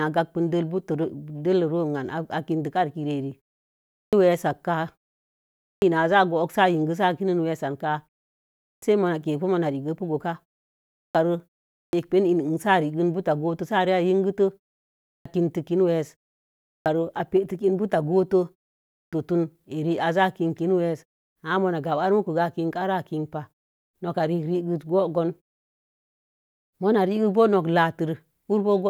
gakpin del button roo nan, a kinte aréé weesə ka, ina a za'a burok se a kin weesa ka. se ma ke ma regi goka. wuka pe'ik in se a regi buta go̱o̱to, se a yikatə. kin tin kin weesə. wuka re a petə pen inin puta go̱o̱to se totun erə se i kin weesə. Ama ma gan are muko. Kin ara, a kin pa. Noka rei regetə go̱o̱gon, ma regetə bo̱o̱ nok latre bo̱o̱ go̱o̱go